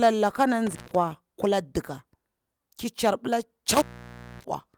laka ana tsaikwa kula dika, ki charbila chau bwa,